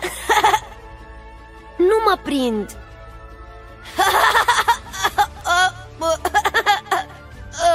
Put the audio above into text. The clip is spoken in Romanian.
nu mă prind!